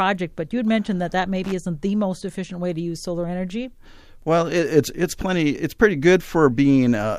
project. But you had mentioned that that maybe isn't the most efficient way to use solar energy. Well, it, it's it's plenty. It's pretty good for being uh,